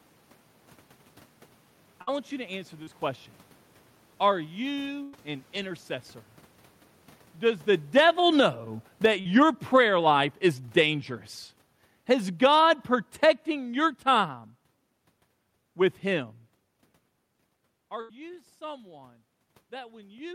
I want you to answer this question Are you an intercessor? Does the devil know that your prayer life is dangerous? Has God protecting your time with Him? Are you someone that when you